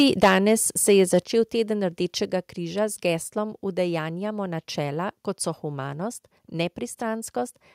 danes se je začel teden Rdečega križa z geslom Udejanjamo načela, kot so humanost, nepristranskost,